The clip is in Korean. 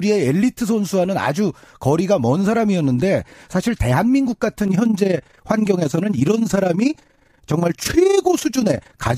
우리의 엘리트 선수와는 아주 거리가 먼 사람이었는데 사실 대한민국 같은 현재 환경에서는 이런 사람이 정말 최고 수준의 가장